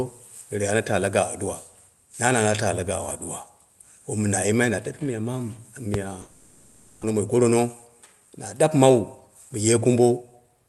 yerei ana ta la gaawi addu'a, na na la talagaawi addu'am wom na yimai na dape miya mamu miya, mono moi gorono na dapɨmawu ye kumbo,